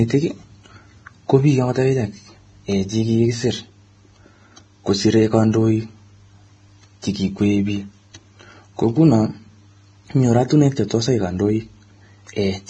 ko biik angot akichek che kikisir, kosire kandoik chekikwee biiik. Ko nguno, mi oratunwek che tos ai kandoik um